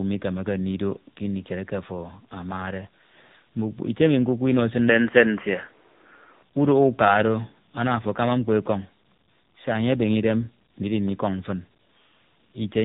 mikemeke ndidok kini kiedeke afo amade itie emi ñkwukwo ino esiñde nsen nsie, udok uka do ana afo akama mkpo ekọñ mfo siak enye ebeñe idem ndidi ndikọñ fin. Itie